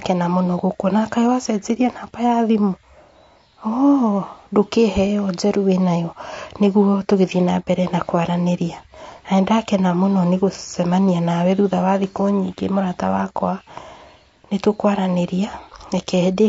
ndakena mũno gũkuona, kaĩ wacenjirie namba ya thimũ, ooh ndũkĩhe ĩyo njerũ wĩnayo, nĩguo tũgĩthiĩ na mbere na kwaranĩria, na nĩ ndakena mũno nĩgũcemania nawe thutha wa thikũ nyingĩ mũrata wakwa, nĩ tũkwaranĩria, reke